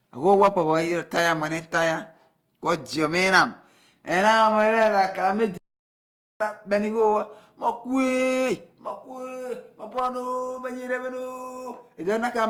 gboogh pho o/po pho yira ro kimoomghan itayaah ku o/zium inaam. Enaam mo ghalamo na a ḇeni ghoogh pho mo kueẹẹh, kueẹẹh mo phoonooh manyeene eepheen. oooh kuiduon pho na ka